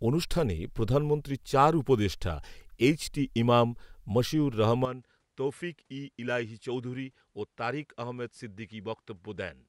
অনুষ্ঠানে প্রধানমন্ত্রীর চার উপদেষ্টা এইচ টি ইমাম, মশিউর রহমান, তৌফিক ই ইলাহী চৌধুরী ও তারিক আহমেদ সিদ্দিক বক্তব্য দেন